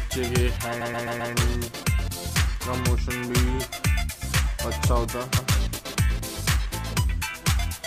बच्चे के हैंड का मोशन भी अच्छा होता